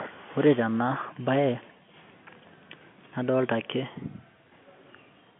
Ore tenabae nadolta ake